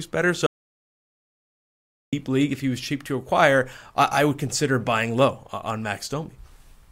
better. So deep league, if he was cheap to acquire, I, would consider buying low uh, on Max Domi.